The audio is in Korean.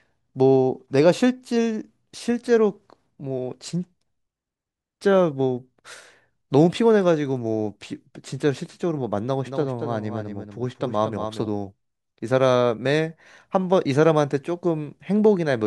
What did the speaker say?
뭐, 내가 실질, 실제로 뭐, 진짜 뭐, 너무 피곤해가지고 뭐 비- 진짜로 실질적으로 뭐 만나고 싶다던가 아니면은 뭐 보고 싶단 마음이 없어도 이 사람의 한번 이 사람한테 조금 행복이나 뭐